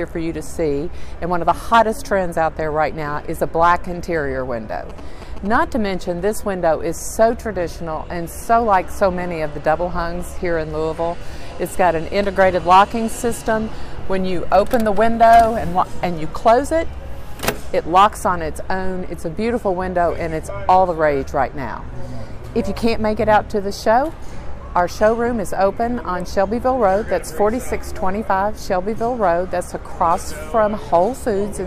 for you to see, and one of the hottest trends out there right now, is a black interior window. Not to mention, this window is so traditional and so like so many of the double hungs here in Louisville. It's got an integrated locking system. When you open the window and, and you close it, it locks on its own. It's a beautiful window and it's all the rage right now. If you can't make it out to the show, our showroom is open on Shelbyville Road. That's 4625 Shelbyville Road. That's across from Whole Foods in